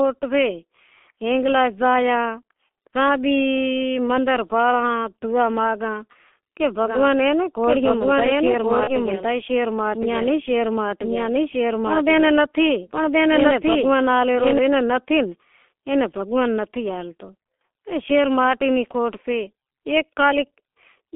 ہنگلاز زایا تو مندر میں دعا مانگاں کہ بھگوان اینوں بھی گوڑیوں مانداشے ماٹیاں نو ایئاں نی بھی پنڑ جے ناں نتھی اے ناں اے خالق